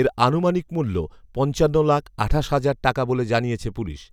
এর আনুমানিক মূল্য পঞ্চান্ন লাখ আঠাশ হাজার টাকা বলে জানিয়েছে পুলিশ